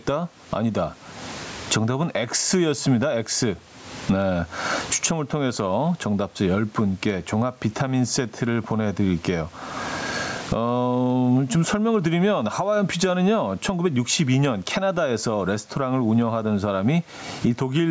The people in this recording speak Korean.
아니다. 정답은 X였습니다. X. 네. 추첨을 통해서 정답자 10분께 종합 비타민 세트를 보내드릴게요. 어, 좀 설명을 드리면 하와이안 피자는요, 1962년 캐나다에서 레스토랑을 운영하던 사람이 이 독일